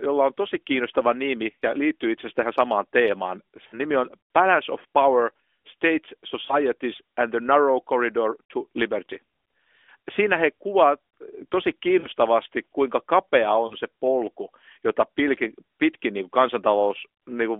jolla on tosi kiinnostava nimi ja liittyy itse asiassa tähän samaan teemaan. Sen nimi on Balance of Power, States, Societies and the Narrow Corridor to Liberty. Siinä he kuvaavat tosi kiinnostavasti, kuinka kapea on se polku, jota pilki, pitkin niin kansantalous niin kuin